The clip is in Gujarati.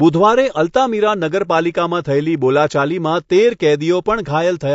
બુધવારે અલ્તામીરા નગરપાલિકામાં થયેલી બોલાચાલીમાં તેર કેદીઓ પણ ઘાયલ થયા